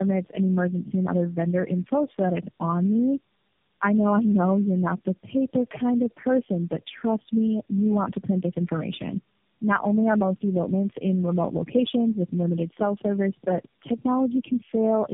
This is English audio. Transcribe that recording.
permits, and emergency and other vendor info so that it's on me. I know, I know you're not the paper kind of person, but trust me, you want to print this information. Not only are most elopements in remote locations with limited cell service, but technology can fail, it